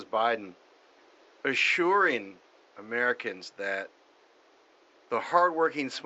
Biden assuring Americans that the hardworking small